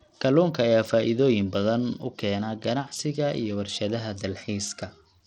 Kalluunka ayaa faa'iidooyin badan u keena ganacsiga iyo warshadaha dalxiiska.